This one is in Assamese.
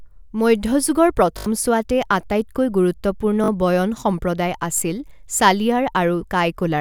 মধ্যযুগৰ প্ৰথমছোৱাতে আটাইতকৈ গুৰুত্বপূৰ্ণ বয়ন সম্প্ৰদায় আছিল ছালিয়াৰ আৰু কাইকোলাৰ।